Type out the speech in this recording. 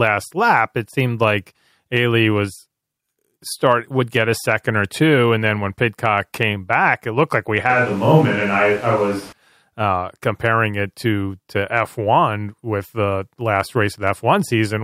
last lap, it seemed like Eli was start would get a second or two, and then when Pidcock came back, it looked like we had the moment, and I I was uh, comparing it to to F one with the last race of F one season